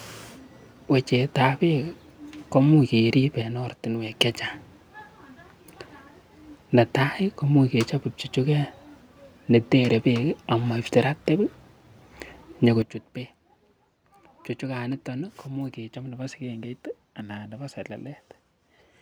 Wecehet ab beek komuch kerib en ortinwek che chang: netai komuch kechop kipchuchuget netere beek amoib siratik nyokochut beek. Pchuchuganito komuch kechob nebo sigengeit anan nebo selelet,